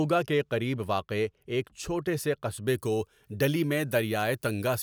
کے قریب واقع ایک چھوٹے سے قصبے کوڈلی میں دریائے تنگا